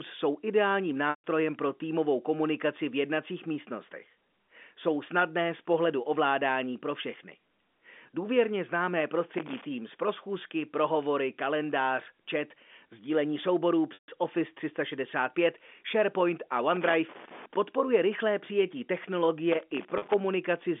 jsou ideálním nástrojem pro týmovou komunikaci v jednacích místnostech. Jsou snadné z pohledu ovládání pro všechny. Důvěrně známé prostředí Teams pro schůzky, prohovory, kalendář, chat, sdílení souborů přes Office 365, SharePoint a OneDrive podporuje rychlé přijetí technologie i pro komunikaci z